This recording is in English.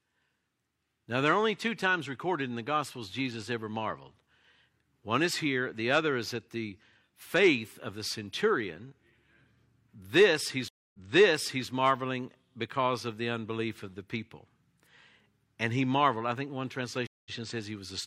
Now, there are only two times recorded in the Gospels Jesus ever marveled. One is here, the other is at the faith of the centurion. This he's marveling because of the unbelief of the people. And he marveled. I think one translation says he was